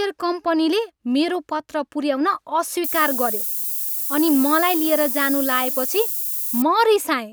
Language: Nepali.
कम्पनीले मेरो पत्र पुऱ्याउन अस्वीकार गऱ्यो अनि मलाई लिएर जानु लाएपछि म रिसाएँ।